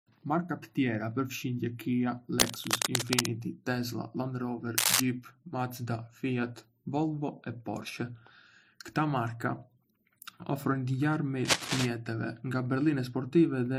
Marka të tjera përfshijndë Kia, Lexus, Infiniti, Tesla, Land Rover, Jeep, Mazda, Fiat, Volvo, e Porsche. Ktò marka ofrojndë një larmi të mjeteve, nga berline sportive